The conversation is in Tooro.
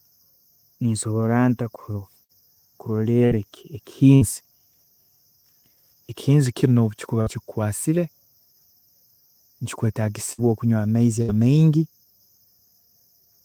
ninsobola nta kurolerra ekihinzi? Ekihinzi kinu obu kikuba kikukwaasire, nikikweetagisibwa okunywa amaizi amaingi,